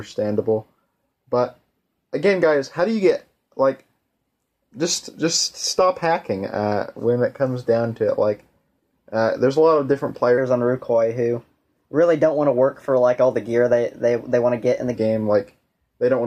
understandable. But again, guys, how do you get like just just stop hacking uh, when it comes down to it? Like, uh, there's a lot of different players on Rucoy who really don't want to work for like all the gear they they they want to get in the game, like they don't want